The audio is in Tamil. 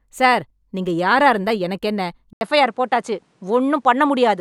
சார், நீங்க யாரா இருந்தா எனக்கென்ன? எஃப் ஐ ஆர் போட்டாச்சு... ஒண்ணும் பண்ணமுடியாது.